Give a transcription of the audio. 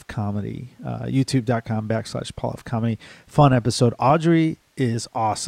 Comedy, uh, youtube.com backslash Paul F. Comedy. Fun episode. Audrey is awesome.